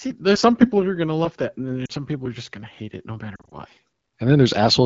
See, there's some people who are going to love that, and then there's some people who are just going to hate it no matter what. And then there's assholes